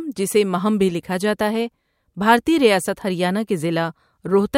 جسے مَہم بھی لکھا جاتا ہے، بھارتی ریاست ہریانہ کے ضلع روہتک